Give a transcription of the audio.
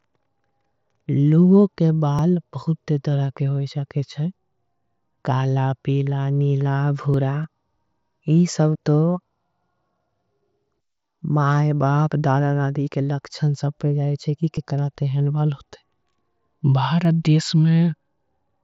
लोगों के बाल कई तरह के होई जाई छे। जैसे कि लाल, पीला, नीला, ई सब त। माय बाप से आबे वाला गुन जाई छे भारत। देश में